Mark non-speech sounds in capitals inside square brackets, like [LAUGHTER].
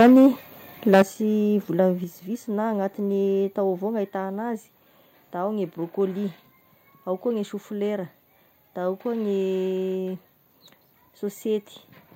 zagny la sy vola visivisy na agnatin'ny [HESITATION] tao avao gno ahita anazy, da ao gny broccoli, ao koa gny soflera, da ao koa gny [HESITATION] sôsety,